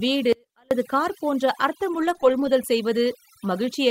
வீடு அல்லது கார் போன்ற அர்த்தமுள்ள கொள்முதல் செய்வது மகிழ்ச்சியையும்